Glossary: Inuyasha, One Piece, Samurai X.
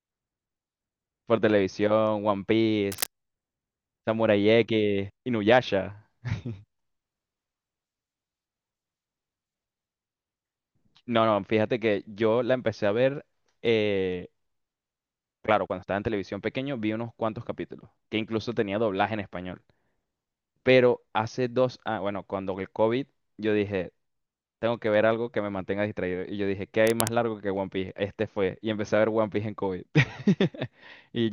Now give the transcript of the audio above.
por televisión, One Piece, Samurai X, Inuyasha. No, no, fíjate que yo la empecé a ver, eh, claro, cuando estaba en televisión pequeño vi unos cuantos capítulos, que incluso tenía doblaje en español. Pero hace dos, ah, bueno, cuando el COVID, yo dije, tengo que ver algo que me mantenga distraído. Y yo dije, ¿qué hay más largo que One Piece? Este fue. Y empecé a ver One Piece en COVID. Y